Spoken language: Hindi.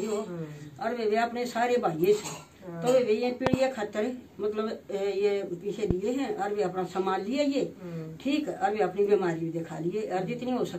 हो और वे, अपने सारे भाइये से तो वे ये पीढ़ी खतर मतलब ये पीछे दिए हैं और भी अपना संभाल लिया ये हाँ। ठीक और भी अपनी बीमारी भी दिखा लिए और जितनी हो